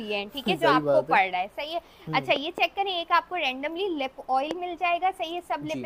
लिए हैं ठीक है जो आपको पड़ रहा है सही है हम्म। अच्छा ये चेक करें एक आपको रेंडमली लिप ऑयल मिल जाएगा सही है सब लिप